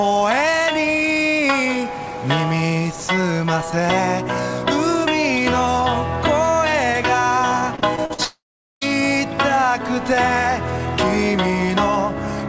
声に耳澄ませ海の声が知りたくて君の